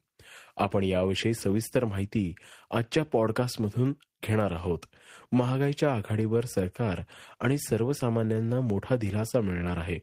आपण याविषयी सविस्तर माहिती आजच्या पॉडकास्टमधून घेणार आहोत महागाईच्या आघाडीवर सरकार आणि सर्वसामान्यांना मोठा दिलासा मिळणार आहे